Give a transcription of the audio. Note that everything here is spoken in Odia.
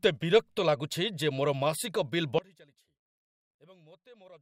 ବିରକ୍ତ ଲାଗୁଛି ଯେ ମୋର ମାସିକ ବିଲ୍